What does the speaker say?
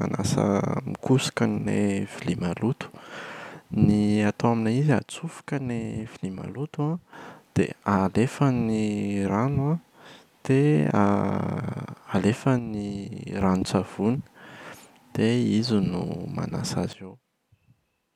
manasa mikosoka ny vilia maloto. Ny atao amin’ilay izy: atsofoka ny vilia maloto an dia alefa ny rano an, dia alefa ny ranon-tsavony, dia izy no manasa azy eo.